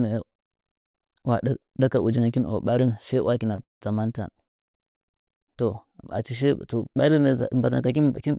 nɚ iwa ɗka ujinɚgkin bawa ɓarin tallachi shiye tsu barin nda nzakɚkin hikin